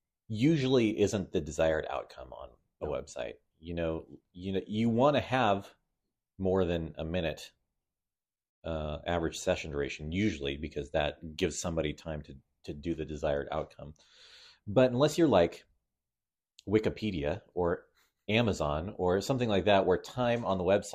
usually isn't the desired outcome on a no. website. You know, you know, you want to have more than a minute uh, average session duration usually because that gives somebody time to to do the desired outcome. But unless you're like Wikipedia or Amazon or something like that, where time on the website